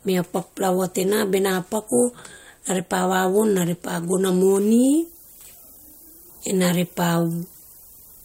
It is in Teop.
mena paku flawa tena bena paku ena repa vavon, na reppa gono a moni ena repa